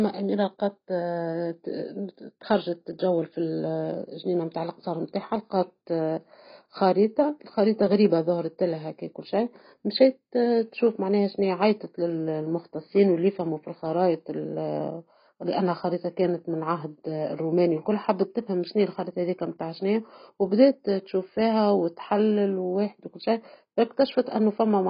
فما أميرة قط خرجت تتجول في الجنينة نتاع القصر نتاعها لقات خريطة ، الخريطة غريبة ظهرتلها هكا وكل شي ، مشات تشوف معناها شنيا عيطت للمختصين ولي يفهموا في الخرايط لأنها خريطة كانت من عهد الروماني والكل ، حبت تفهم شنوا هذيكا الخريطة نتاع شنيا وبدات تشوف فيها وتحلل وكل شي واكتشفت أنه فما